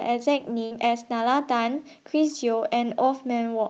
The exact name as Nalla Tan Chris Yeo and Othman Wok